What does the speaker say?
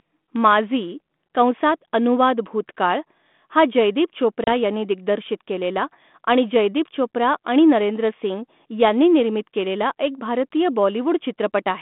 माज़ी' कंसात अनुवाद भूतकाळ हा जयदीप चोप्रा यांनी दिग्दर्शित केलेला आणि जयदीप चोप्रा आणि नरेंद्र सिंग यांनी निर्मित केलेला एक भारतीय बॉलिवूड चित्रपट